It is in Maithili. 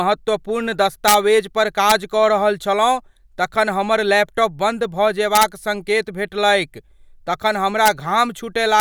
महत्वपूर्ण दस्तावेज पर काज कऽ रहल छलहुँ तखन हमर लैपटॉप बंद भऽ जयबाक संकेत भेटलैक तखन हमरा घाम छुटए